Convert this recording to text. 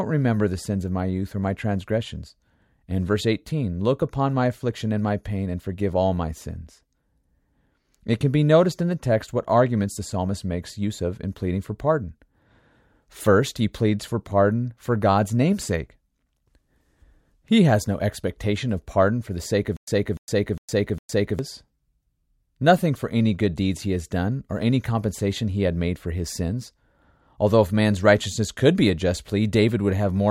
remember the sins of my youth or my transgressions. And verse 18 Look upon my affliction and my pain and forgive all my sins. It can be noticed in the text what arguments the psalmist makes use of in pleading for pardon. First, he pleads for pardon for God's namesake. He has no expectation of pardon for the sake of his, nothing for any good deeds he has done, or any compensation he had made for his sins. Although if man's righteousness could be a just plea, David would have more